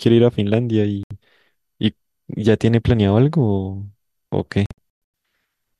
quiere ir a Finlandia y, y ya tiene planeado algo o, o qué?